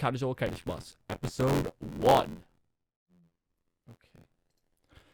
Kanajo Kaidishmas, episode one. Okay.